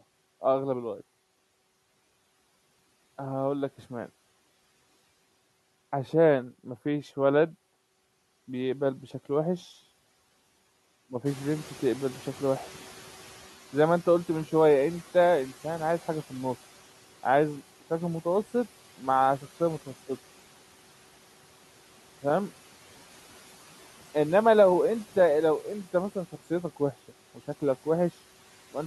اغلب الوقت هقول لك اشمعنى عشان مفيش ولد بيقبل بشكل وحش مفيش بنت تقبل بشكل وحش زي ما انت قلت من شوية انت انسان عايز حاجة في النص عايز شكل متوسط مع شخصية متوسطة فاهم انما لو انت لو انت مثلا شخصيتك وحشة وشكلك وحش وانت